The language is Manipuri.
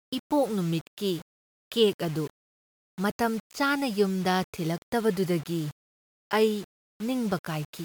ꯏꯄꯣꯛ ꯅꯨꯃꯤꯠꯀꯤ ꯀꯦꯛ ꯑꯗꯨ ꯃꯇꯝꯆꯥꯅ ꯌꯨꯝꯗ ꯊꯤꯜꯂꯛꯇꯕꯗꯨꯗꯒꯤ ꯑꯩ ꯅꯤꯡꯕ ꯀꯥꯏꯈꯤ꯫